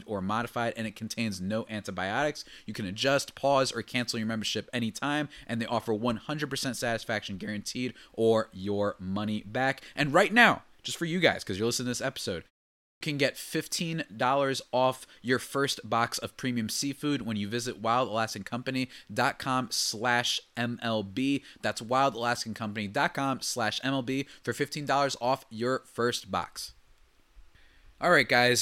or modified, and it contains no antibiotics. You can adjust, pause, or cancel your membership membership anytime, and they offer 100% satisfaction guaranteed or your money back. And right now, just for you guys, because you're listening to this episode, can get $15 off your first box of premium seafood when you visit wildalaskancompany.com slash mlb that's wildalaskancompany.com slash mlb for $15 off your first box all right, guys,